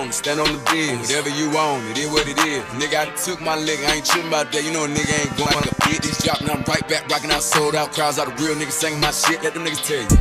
stand on the biz. Whatever you want, it is what it is. Nigga, I took my lick, I ain't tripping about that. You know a nigga ain't going like a bitch. These dropping, I'm right back, rocking out, sold out crowds. All the real niggas singing my shit. Let them niggas tell you.